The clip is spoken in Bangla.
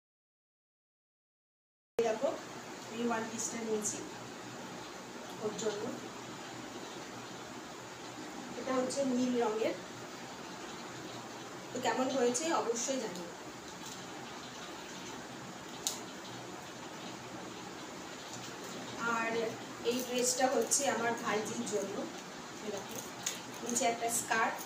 এই দেখো এই ওয়ান পিসটা নিয়েছি ওর জন্য এটা হচ্ছে নীল রঙের তো কেমন হয়েছে অবশ্যই জানি এই ড্রেসটা হচ্ছে আমার ভাইজির জন্য নিচে একটা স্কার্ট